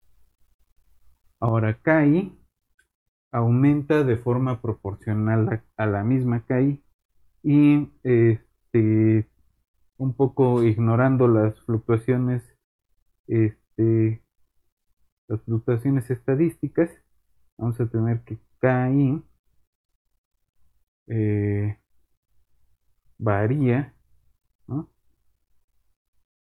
Ahora KI aumenta de forma proporcional a, la misma KI y este, un poco ignorando las fluctuaciones este, las fluctuaciones estadísticas. Vamos a tener que KI eh, varía